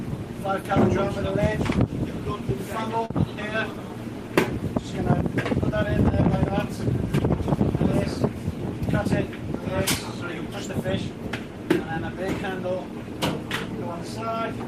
5 gallon drum with a lid, funnel here, just going to put that in there like that, and this, cut it so you can push the fish. And then a big handle, go on the side,